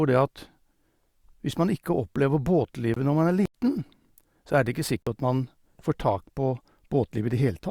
det at hvis man ikke opplever båtlivet når man er liten, så er det ikke sikkert man får tak på båtliv i det hele